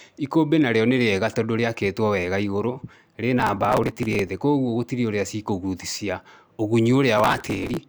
Ikũmbĩ narĩo nĩ rĩega tondũ rĩakĩtwo wega igũrũ, rĩna mbaũ rĩtirĩ thĩ. Kũguo gũtirĩ ũrĩa cikũgucia ũgunyi ũrĩa wa tĩri,